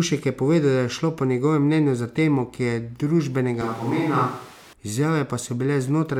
Stušek je povedal, da je šlo po njegovem mnenju za temo, ki je družbenega pomena, izjave pa so bile znotraj